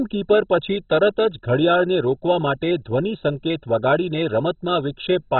timekeeper પછી તરત જ ઘડિયાળને રોકવા માટે ધ્વનિ સંકેત વગાડીને રમતમાં વિક્ષેપ